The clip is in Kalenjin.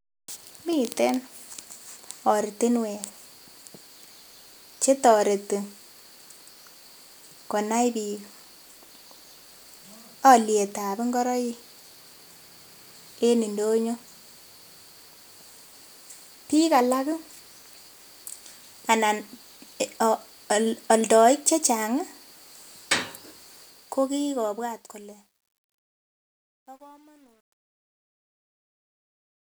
Miten ortinwek chetoreti konai biik alyetab ngoroik en ndonyo, biik alak anan aldoik chechang kokikobwat kole bo komonut